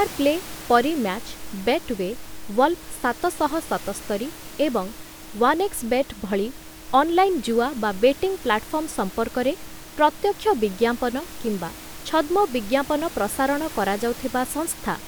Fairplay , Parimatch, Betway, Wolf ସାତଶହ ସତସ୍ତରି ଏବଂ ୱାନ୍‌ଏକ୍ସବେଟ୍ ଭଳି ଅନଲାଇନ୍‌ ଜୁଆ ବା ବେଟିଂ ପ୍ଲାଟଫର୍ମ ସମ୍ପର୍କରେ ପ୍ରତ୍ୟକ୍ଷ ବିଜ୍ଞାପନ କିମ୍ବା ଛଦ୍ମ ବିଜ୍ଞାପନ ପ୍ରସାରଣ କରାଯାଉଥିବା ସଂସ୍ଥା